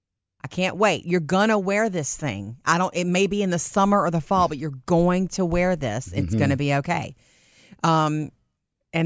I can't wait. You're gonna wear this thing. I don't. It may be in the summer or the fall, but you're going to wear this. It's mm-hmm. gonna be okay. Um, and